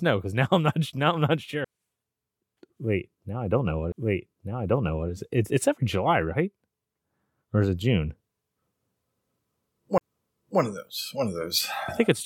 know because now I'm not now I'm not sure. wait, now I don't know what is it is. It's it's every July, right? Or is it June? One of those. One of those. I think it's